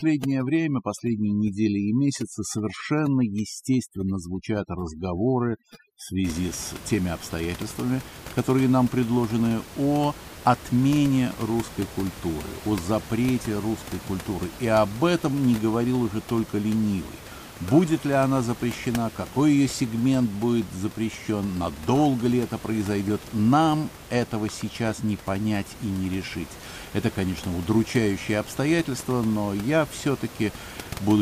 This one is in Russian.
Последнее время, последние недели и месяцы совершенно естественно звучат разговоры в связи с теми обстоятельствами, которые нам предложены, о отмене русской культуры, о запрете русской культуры. И об этом не говорил уже только ленивый. Будет ли она запрещена, какой ее сегмент будет запрещен, надолго ли это произойдет, нам этого сейчас не понять и не решить. Это, конечно, удручающее обстоятельство, но я все-таки,